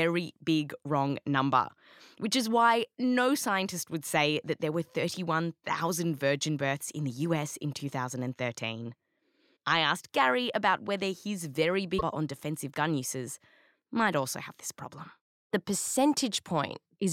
very big wrong number, which is why no scientist would say that there were 31,000 virgin births in the US in 2013. I asked Gary about whether his very big number on defensive gun uses might also have this problem. The percentage point is